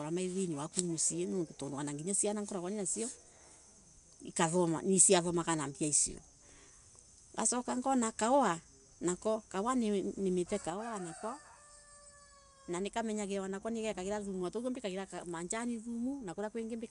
ma thiini wa music tundo nginya ciana ngoragwa nacio nicia thomaga na mbia icio ngacoka Ngona kahowa, kahowa ninimite kahowa na nikamenyagirira, ngikira thumu ta uria mbikagira majani thumu na kuria kwingi